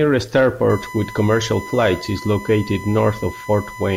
nearest airport with commercial flights is located north in Fort